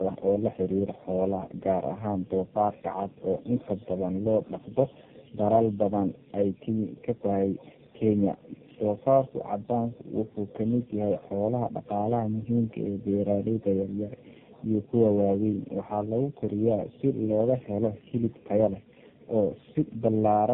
ah oo la xiriira xoolahan, gaar ahaan doofaarka cad oo inta badan loo dhaqdo dalal badan oo ay kamid tahay Kenya. Doofaarka caddaanku wuxuu ka mid yahay xoolaha dhaqaalaha muhiimka u leh beeraleyda yaryar iyo kuwa waaweyn. Waxaa lagu koriyo si looga helo hilib tayo leh, oo si ballaaran